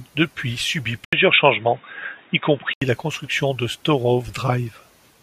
depuis subi plusieurs changements, y compris la construction de Storrow Drive.